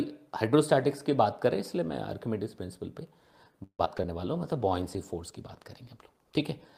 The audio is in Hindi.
हाइड्रोस्टैटिक्स की बात करें इसलिए मैं आर्कमेडिस प्रिंसिपल पे बात करने वाला हूँ मतलब बॉइंसी फोर्स की बात करेंगे हम लोग ठीक है